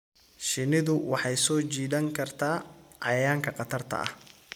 Shinnidu waxay soo jiidan kartaa cayayaanka khatarta ah.